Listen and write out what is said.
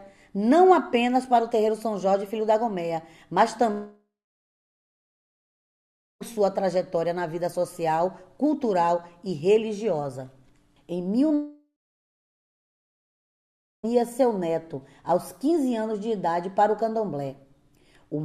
não apenas para o terreiro São Jorge Filho da Gomeia, mas também sua trajetória na vida social, cultural e religiosa. Em inicia seu neto, aos 15 anos de idade, para o candomblé. O